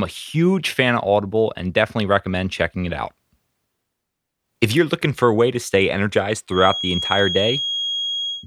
a huge fan of Audible and definitely recommend checking it out. If you're looking for a way to stay energized throughout the entire day,